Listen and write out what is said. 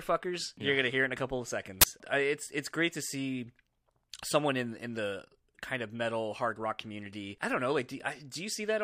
motherfuckers, yeah. you're gonna hear in a couple of seconds. It's it's great to see someone in in the kind of metal hard rock community. I don't know. Like, do, I, do you see that